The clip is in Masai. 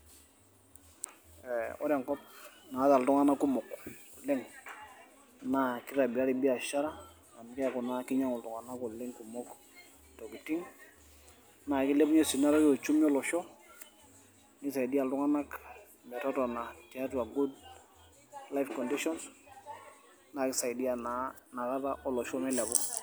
Wore enkop naata iltunganak kumok oleng naa kitobirari biashara amu keaku kinyiangu oleng kumok intokiting naa kilepunyie sii uchumi olosho nisaidia si iltunganak metoton tee good life condition naa kisaidiaa sii olosho milepu